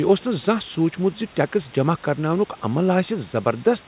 اوس نہٕ زانٛہہ سوٗنٛچمت ز ٹیکس جمع کراونک عمل آسہ زبردست